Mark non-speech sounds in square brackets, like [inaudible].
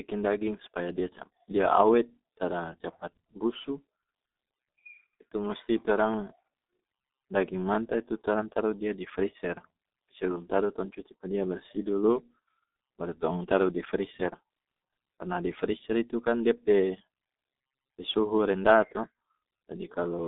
biking daging spaya dia [unintelligible] [noise] awet tara capat busu [noise] itu musti [noise] torang [noise] daging manta itu torang taru dia di friser sebelum taru tong cuci pa dia bersih dulu baru tong taru di friser karena di friser itu kan dia pe-pe suhu rendah [noise] to [noise] jadi kalu